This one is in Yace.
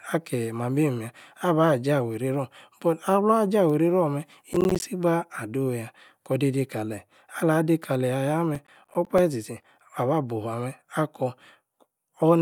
akeh mameim-yah. abah jah wueírei-ror. but alvan jah wueíreí-ror meh. īnisī-gbaaah ado-yah. kor dei-dei kaleyi. alah dei-kaleyi-ayah meh. okpahe. tchi-tchi abah-bufuor-ameh akoh